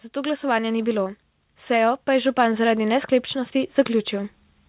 Zato glasovanja ni bilo, sejo pa je župan zaradi nesklepčnosti zaključil.